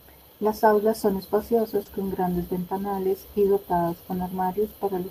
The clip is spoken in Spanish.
Las aulas son espaciosas, con grandes ventanales y dotadas con armarios para los